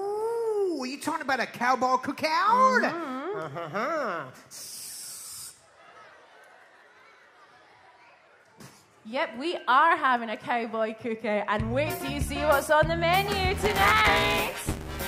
Ooh, are you talking about a cowboy cookout? Mm -hmm. uh -huh. Yep, we are having a cowboy cookout, and wait till you see what's on the menu tonight.